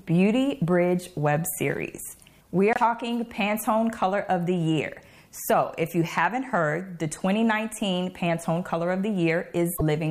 Beauty Bridge web series. We are talking Pantone Color of the Year. So, if you haven't heard, the 2019 Pantone Color of the Year is Living